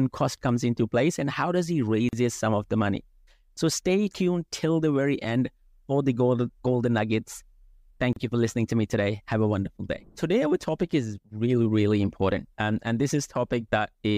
cost comes into place and how does he raises some of the money so stay tuned till the very end for the gold, golden nuggets Thank you for listening to me today. Have a wonderful day. Today, our topic is really, really important. And, and this is topic that